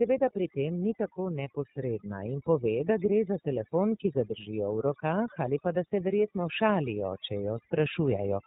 Seveda pri tem ni tako neposredna in pove, da gre za telefon, ki ga držijo v rokah, ali pa da se verjetno šalijo, če jo sprašujejo